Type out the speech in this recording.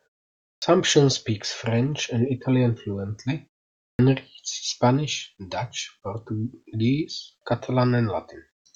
Sumption speaks French and Italian fluently, and reads Spanish, Dutch, Portuguese, Catalan and Latin.